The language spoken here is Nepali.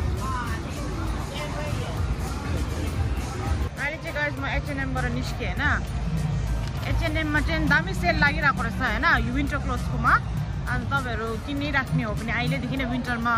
एचएनएमबाट निस्केँ होइन एचएनएममा चाहिँ दामी सेल लागिरहेको रहेछ होइन यो विन्टर क्लोथ्सकोमा अन्त तपाईँहरू किनिराख्ने हो भने अहिलेदेखि नै विन्टरमा